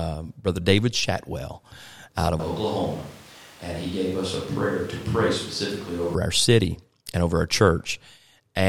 uh, Brother David Shatwell out of Oklahoma, and he gave us a prayer to pray specifically over our city and over our church,